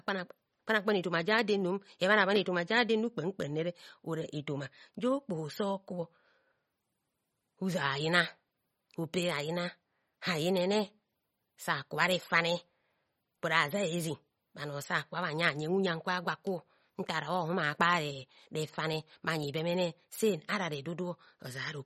(stammering)akpanakpan etoma jado enu ebhanabhan etoma ja do enu kpam kpamne ora eto ja okpoho so kubho uzah yina hope ayina ayinene saku bha refane opora aze áezin bhano saka bhayeyen uyen kwa gwo aku ntara bho humo bhakpare refane bhayi bemene senara redudu ozara